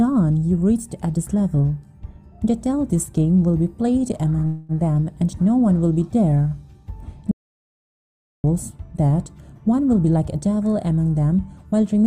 done, you reached at this level. They tell this game will be played among them and no one will be there. They rules, that one will be like a devil among them, while the